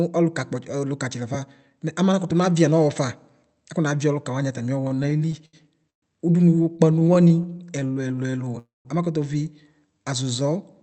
ɔlʋkakpɔ ɔlʋkatsɛ lafa mɛ amakʋtʋ maʋi yamɔxɔfa akɔ naʋi ɔlʋka wani atami ɔwɔ nayili ʋdʋnʋ kpanʋ wani ɛlʋ ɛlʋ ɛlʋ amakʋvi azʋzɔ